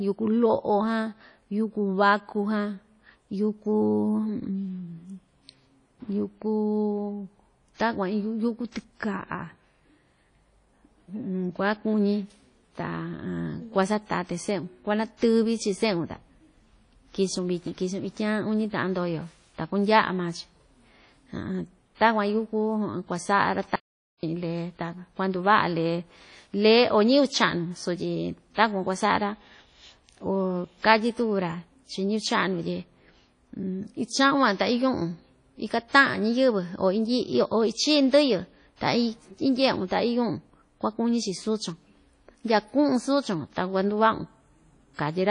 yúku lo'o jan yúku vakù jan yúku yúku takuan iin yu yúku tɨka'a kuakuñi ta kua‑sataten se'un kuanatɨ́vi chii se'un ta kichun vityin kichun ityaan uñi ta'an ndoyo ta kundya'a maa‑chi takuan yúku kuasa'a ra‑tatan chi'in lee ta kua‑ndu va'a lee lee o ñɨvɨ cha'nu sotyi takuan kuasa'a‑ra o katyituku‑ra chii ñɨvɨ cha'nu tyi icha'un van ta iyu'un ikata'an ñiyɨvɨ o indyi'i o ichi'i ndɨyɨ ta ii indye'un ta iyu'un kuakuñi‑chi suchon, ndyaa ku'un suchon ta kuandu va'un katyi